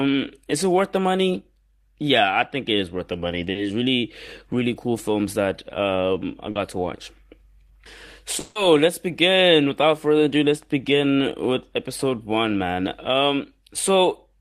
Um, is it worth the money? yeah, I think it is worth the money. There's really, really cool films that um, I got to watch. So let's begin. Without further ado, let's begin with episode one, man. Um, so